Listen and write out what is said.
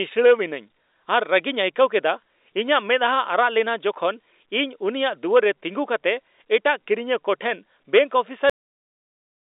ᱱᱤᱥᱲᱟᱹᱣᱤᱱᱟᱹᱧ ᱟᱨ ᱨᱟᱹᱜᱤᱧ ᱟᱹᱭᱠᱟᱹᱣ ᱠᱮᱫᱟ, ᱤᱧᱟᱹᱜ ᱢᱮᱫᱦᱟ ᱟᱨᱟᱜ ᱞᱮᱱᱟ ᱡᱚᱠᱷᱮᱡ ᱤᱧ ᱩᱱᱤᱭᱟᱜ ᱫᱩᱣᱟᱹᱨ ᱨᱮ ᱛᱤᱸᱜᱩ ᱠᱟᱛᱮ ᱮᱴᱟᱜ ᱠᱤᱨᱤᱧᱤᱭᱟᱹ ᱠᱚᱴᱷᱮᱱ ᱵᱮᱝᱠ ᱚᱯᱷᱤᱥᱟᱨ